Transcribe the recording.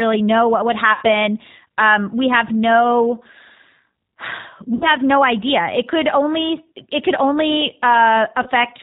really know what would happen. Um, we have no we have no idea. It could only it could only uh, affect